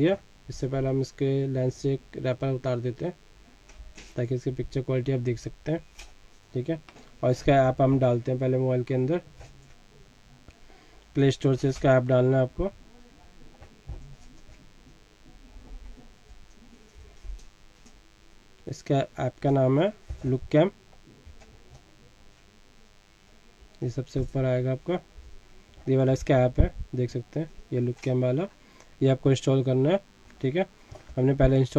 गया इससे पहले हम इसके लेंस से एक रैपर उतार देते हैं ताकि इसकी पिक्चर क्वालिटी आप देख सकते हैं ठीक है और इसका ऐप हम डालते हैं पहले मोबाइल के अंदर प्ले स्टोर से इसका ऐप डालना है आपको इसका ऐप का नाम है लुक कैम ये सबसे ऊपर आएगा आपका ये वाला इसका ऐप है देख सकते हैं ये लुक कैम वाला ये आपको इंस्टॉल करना है ठीक है हमने पहले इंस्टॉल